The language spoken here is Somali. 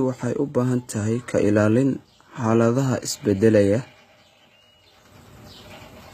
waxay u baahan tahay ka ilaalin xaaladaha isbeddelaya.